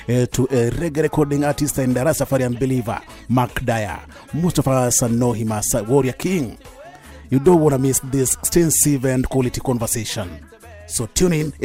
uh, to a reggae recording artist and Rastafarian believer, Mark Dyer. Most of us know him as Warrior King. You don't want to miss this extensive and quality conversation. So tune in